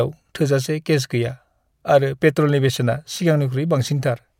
थोजासे केश गैया आरो पेट्रलनि बेसेना सिगांनिख्रुइ बांसिनथार।